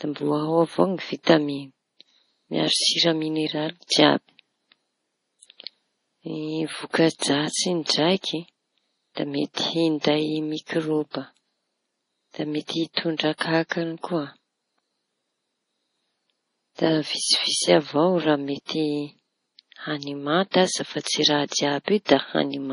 da mbö ao avao ny vitaminy miaro sira mineraly jiaby. Ny voka-dratsy ndraiky da mety hinday mikraoba, da mety hitondra kankaña koa. Da vitsy vitsy avao raha mety hani-manta aza tsy raha jiaby io da hañy